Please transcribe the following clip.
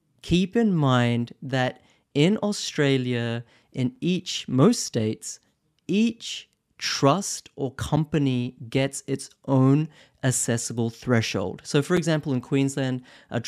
keep in mind that in Australia, in each most states, each trust or company gets its own accessible threshold. So, for example, in Queensland, a